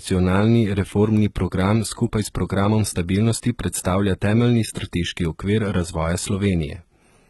nacionalni reformni program skupaj s programom stabilnosti predstavlja temeljni strateški okvir razvoja Slovenije.